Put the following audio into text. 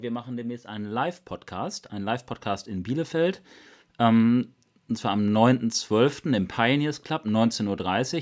wir machen demnächst einen Live-Podcast, einen Live-Podcast in Bielefeld. Ähm, und zwar am 9.12. im Pioneers Club, 19.30 Uhr.